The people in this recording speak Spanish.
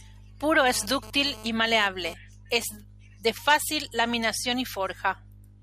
Puro es dúctil y maleable, es de fácil laminación y forja.